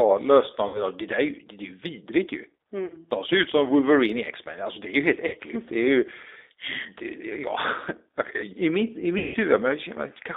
har lösnaglar idag. Det där är ju, det är ju vidrigt ju. Mm. De ser ut som Wolverine i X-Men. Alltså det är ju helt äckligt. Det är ju... Det, ja, i mitt, i mitt huvud, men, kanske